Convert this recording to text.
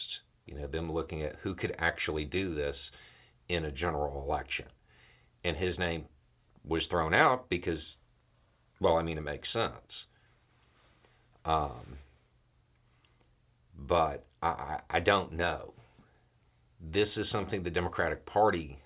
you know, them looking at who could actually do this in a general election. And his name was thrown out because, well, I mean, it makes sense. Um, but I, I don't know. This is something the Democratic Party